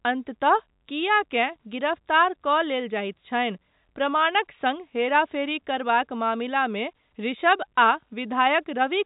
अन्ततः कीयाकेँ गिरफ्तार कऽ लेल जाइत छनि, प्रमाणक सङ्ग हेराफेरी करबाक मामिलामे ऋषभ आ विधायक रवि